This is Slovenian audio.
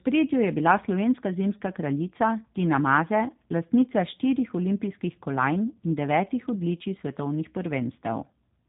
ospredju je bila slovenska zimska kraljica Tina Maze, lastnica štirih olimpijskih kolajn in devetih odličij s svetovnih prvenstev.